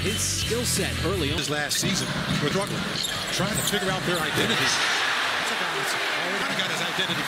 his skill set early on. His last season where struggling, trying to figure out their identities. That's a guy that's already kind of got his identity